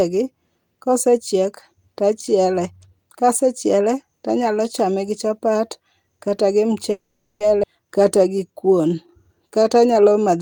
Kosechiek to achiele. Kasechiele to anyalo chame gi chapat kata gi michele kata gi kuon kata anyalo madhe